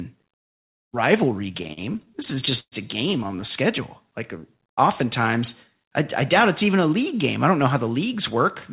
rivalry game. This is just a game on the schedule. Like oftentimes, I, I, doubt it's even a league game. I don't know how the leagues work